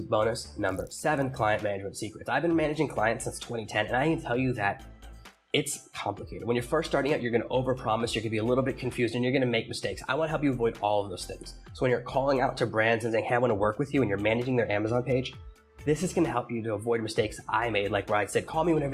bonus number seven, client management secrets. I've been managing clients since 2010, and I can tell you that it's complicated. When you're first starting out, you're gonna overpromise, you're gonna be a little bit confused, and you're gonna make mistakes. I wanna help you avoid all of those things. So when you're calling out to brands and saying, hey, I wanna work with you, and you're managing their Amazon page, this is going to help you to avoid mistakes I made, like where I said, call me whenever